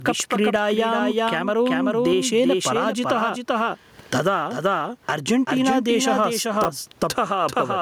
विश्वकप्क्रीडायां Cameroon देशेन पराजितः तदा आर्जेण्टीना देशः स्तब्धः अभवत्।